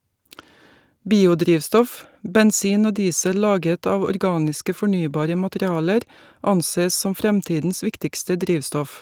Biodrivstoff - bensin og diesel laget av organiske, fornybare materialer ansees som fremtidens viktigste drivstoff.